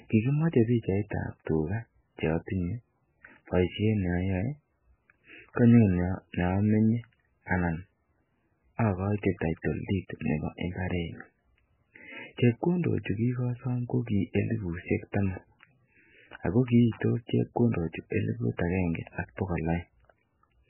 kikimoche pichaitab tukaa cheotinye koboishen yoyoe konyun neomenye anan akoite title deed nebo imbarenyun, chepkondochu kikosom ko kii elibushek taman ak ko kiitos chenpkondochu elibut akeng'e ak bokol oeng,